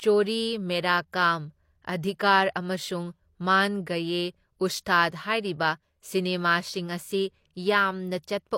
ꯆꯣꯔꯤ ꯃꯦꯔꯥ ꯀꯥꯝ, ꯑꯙꯤꯀꯥꯔ ꯑꯃꯁꯨꯡ ꯃꯥꯟ ꯒꯌꯦ ꯎꯁꯇꯥꯗ ꯍꯥꯢꯔꯤꯕ ꯁꯤꯅꯦꯃꯥꯁꯤꯡ ꯑꯁꯤ ꯌꯥꯝꯅ ꯆꯠꯄ